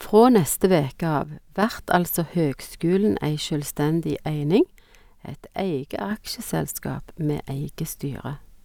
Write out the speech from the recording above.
Frå neste veke av vert altså høgskulen ei sjølvstendig eining, eit eige aksjeselskap med eige styre.